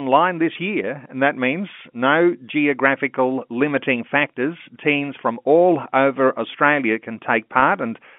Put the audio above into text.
online this year, and that means no geographical limiting factors. Teens from all over Australia can take part, and